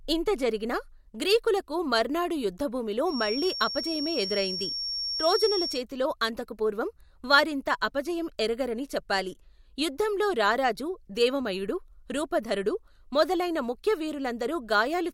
ఇంత జరిగినా, గ్రీకులకు మర్నాడు యుద్దభూమిలో మళ్ళీ అపజయమే ఎదురైంది, ట్రోజనులచేతిలో అంతకు పూర్వం వారింత అపజయం ఎరగరని చెప్పాలి, యుద్దంలో రారాజూ దేవ మయుడు, రూపధరుడు మొదలైన ముఖ్య వీరులందరూ గాయాలు